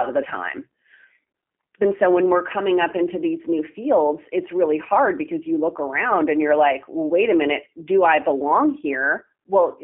of the time. And so when we're coming up into these new fields, it's really hard because you look around and you're like, well, wait a minute, do I belong here? Well,